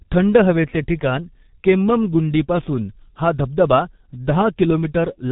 थंड हवेचे ठिकान केम्मंगुंडीपासून हा धबधबा दहा किलोमीटर